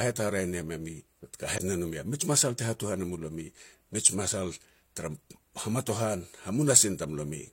kahet haraeh niam e mi, be mi te kahet ne nomi a mij masal te hatuhan e mu lomi, mij masal tara hamatohan, hamunasin tamlomi,